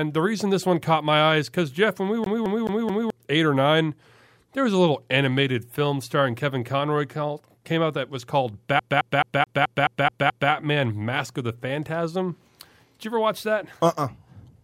the reason this one caught my eye is cuz Jeff when we were 8 or 9, there was a little animated film starring Kevin Conroy called came out that was called Batman Mask of the Phantasm. Did you ever watch that? Uh-uh